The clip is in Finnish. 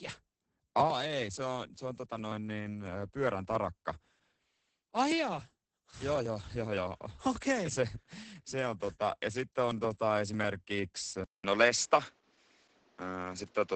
Aa ei, se on, se on tota noin niin pyörän tarakka. Ai jaa. Joo, joo, joo, joo. Okei. Okay. Se, se on tota, ja sitten on tota esimerkiksi, no Lesta, sitten on